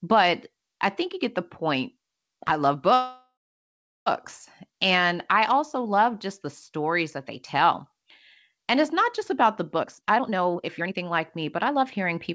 But I think you get the point. I love books. And I also love just the stories that they tell. And it's not just about the books. I don't know if you're anything like me, but I love hearing